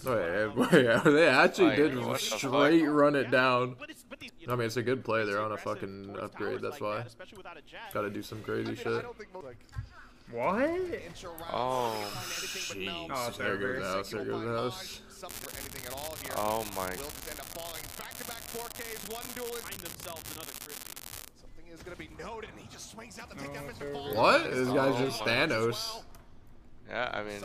Wait, wait, they actually like, did straight run it down. I mean, it's a good play. They're on a fucking upgrade, that's why. Gotta do some crazy shit. What? Oh Jeez. Oh, there, there goes house. There goes house. For anything at all here. Oh my. Will just end up falling. It's back to back 4Ks. One duel is. Find themselves another thrifty. Something is gonna be noted, and he just swings out oh, the takedown. Oh, what? This guy's just Thanos. Yeah, I mean.